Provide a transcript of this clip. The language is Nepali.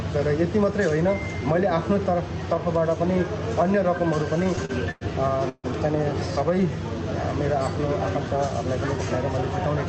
भएको छ र यति मात्रै होइन मैले आफ्नो तर्फ तर्फबाट पनि अन्य रकमहरू पनि चाहिँ सबै मेरो आफ्नो आकाङ्क्षाहरूलाई पनि घुमाएर मैले जुटाउने